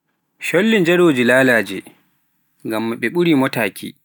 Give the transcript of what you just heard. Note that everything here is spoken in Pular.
Cholli njaroji lalaje ngamma ɓe ɓuuri motaaki.